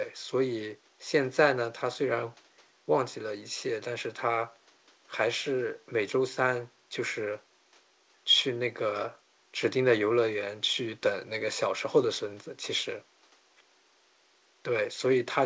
所以现在呢，他虽然忘记了一切，但是他还是每周三就是去那个指定的游乐园去等那个小时候的孙子。其实，对，所以他